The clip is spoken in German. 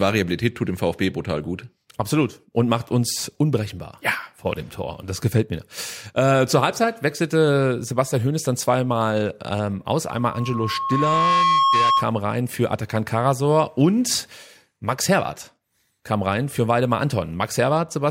Variabilität tut dem VfB brutal gut. Absolut. Und macht uns unberechenbar ja. vor dem Tor. Und das gefällt mir. Äh, zur Halbzeit wechselte Sebastian Hönes dann zweimal ähm, aus. Einmal Angelo Stiller, der kam rein für Atakan Karasor und Max Herbert kam rein für Weidemar Anton. Max Herbert,